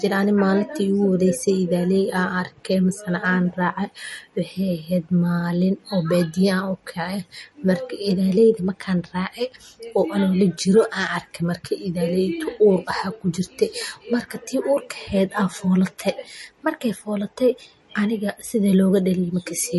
horese oo idholey an arko, waxey ehed malin an badiyo u kece, marka idhaleyda markan race oo duur an lajiro ayan arke idhaleyda tuu uur eh aya kijirte marka tii urka ehed baa folate aniga sidha loga dhaliyo makasenin,